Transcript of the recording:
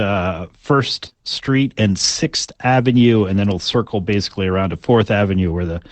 uh, First Street and Sixth Avenue, and then it'll circle basically around to Fourth Avenue, where the